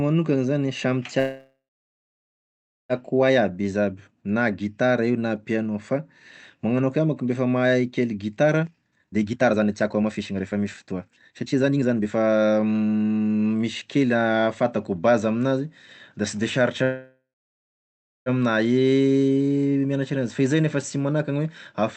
magnokany zany samy tiàko ho hay aby izy aby na gitara io na piano, fa magnano akoa iaho manko mb'efa mahay kely gitara de i gitara zany e tiàko hamafisina refa misy fotoa ah, satria zany iny zany mb'efa misy kely a fantako bazy amin'azy da sy de sarotry amignahy i miagnatry anazy f'izay nefa sy manakagna hoe